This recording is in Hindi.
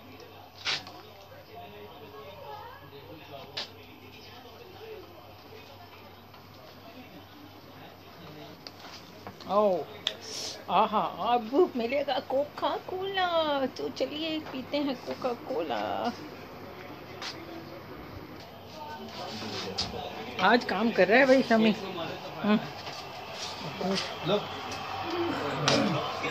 ओ आहा अब मिलेगा कोका कोला तो चलिए पीते हैं कोका कोला आज काम कर रहा है भाई शमी हम्म। लो